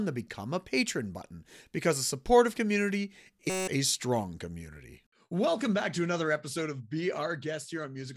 the Become a Patron button because a supportive community is a strong community. Welcome back to another episode of Be Our Guest here on Musical